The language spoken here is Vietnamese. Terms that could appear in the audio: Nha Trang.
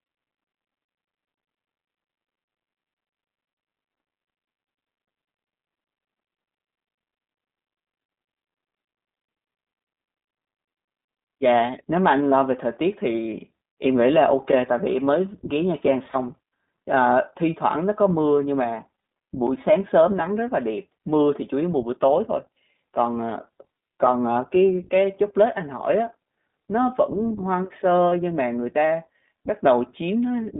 dạ nếu mà anh lo về thời tiết thì em nghĩ là ok tại vì em mới ghé Nha Trang xong à, thi thoảng nó có mưa nhưng mà buổi sáng sớm nắng rất là đẹp mưa thì chủ yếu mùa buổi tối thôi còn à, còn à, cái cái chốc lết anh hỏi á nó vẫn hoang sơ nhưng mà người ta bắt đầu chiếm nó